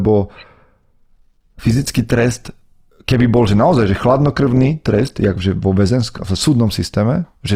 Lebo fyzický trest keby bol, že naozaj, že chladnokrvný trest, že vo väzensk- v súdnom systéme, že